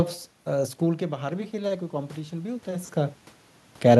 of school के बाहर भी खेला है कोई कंपटीशन भी होता है इसका कैरम